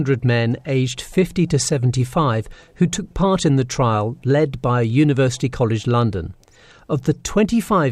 men aged 50 to 75 who took part in the trial led by University College London. Of the 25